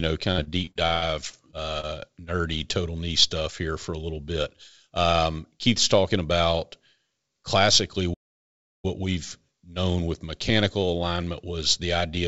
know kind of deep dive, uh, nerdy total knee stuff here for a little bit. Um, Keith's talking about classically what we've known with mechanical alignment was the idea